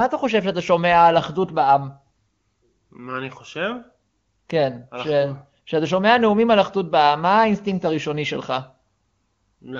אתה חושב שאתה שומע על אחדות בעם? מה אני חושב? כן, כשאתה ש... שומע נאומים על אחדות בעם מה האינסטינקט הראשוני שלך?